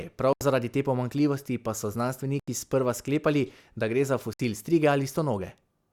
prav zaradi te pomanjkljivosti pa so znanstveniki sprva sklepali, da gre za fosil strige ali stonoge.